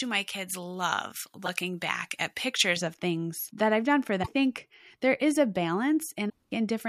do my kids love looking back at pictures of things that I've done for think there is a balance and in different